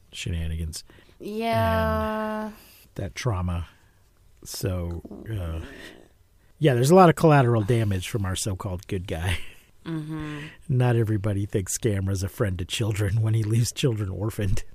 shenanigans. Yeah. that trauma. So, uh, yeah, there's a lot of collateral damage from our so called good guy. Mm-hmm. Not everybody thinks is a friend to children when he leaves children orphaned.